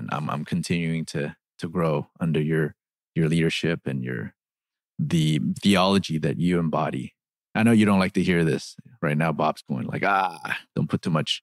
I'm I'm continuing to to grow under your your leadership and your the theology that you embody. I know you don't like to hear this right now. Bob's going like, ah, don't put too much,